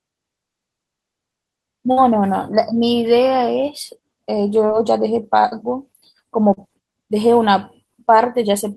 No, no, no. La- mi idea es, eh, yo ya dejé pago, como dejé una parte ya